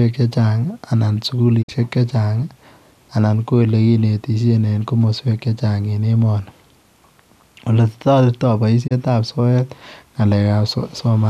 che chaang ii anan sugulisheek che chaang ii anan ko ole kinetisien eng komosweek che chaang eng emani ole taretii boisiet ab soet ngalek ab somanet